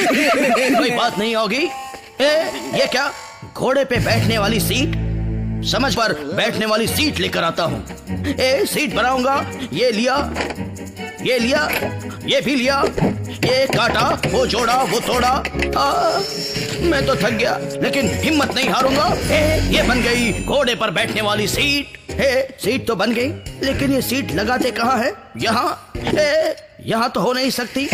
कोई बात नहीं होगी ए, ये क्या घोड़े पे बैठने वाली सीट समझ पर बैठने वाली सीट लेकर आता हूँ ए सीट बनाऊंगा ये लिया ये लिया ये भी लिया ये काटा वो जोड़ा वो तोड़ा आ, मैं तो थक गया लेकिन हिम्मत नहीं हारूंगा ए, ये बन गई घोड़े पर बैठने वाली सीट ए, सीट तो बन गई लेकिन ये सीट लगाते कहाँ है यहाँ यहाँ तो हो नहीं सकती